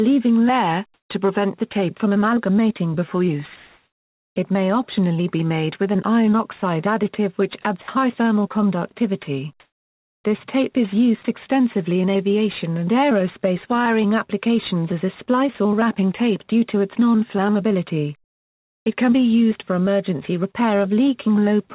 interleaving layer, to prevent the tape from amalgamating before use. It may optionally be made with an iron oxide additive which adds high thermal conductivity. This tape is used extensively in aviation and aerospace wiring applications as a splice or wrapping tape due to its non-flammability. It can be used for emergency repair of leaking low-pressure